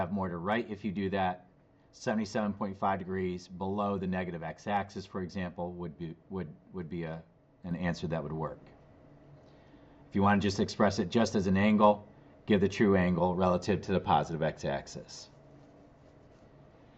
have more to write if you do that. 77.5 degrees below the negative x-axis, for example, would be, would, would be a, an answer that would work. If you want to just express it just as an angle, give the true angle relative to the positive x-axis.